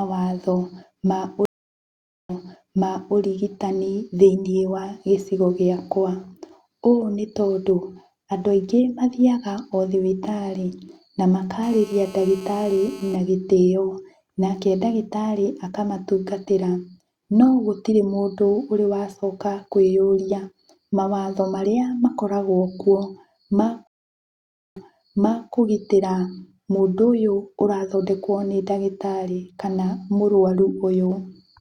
mawatho ma ũrigitani thĩiniĩ wa gĩcigo gĩakwa, ũũ nĩtondũ andũ aingĩ mathiaga o thibitarĩ na makarĩria ndagĩtarĩ na gĩtĩo, nake ndagĩtarĩ akamatungatĩra, no gũtirĩ mũndũ ũrĩ wacoka kwĩyũria mawatho marĩa makoragwo kuo ma kũgitĩra mũndũ ũyũ ũrathondekwo nĩ ndagĩtarĩ kana mũrwaru ũyũ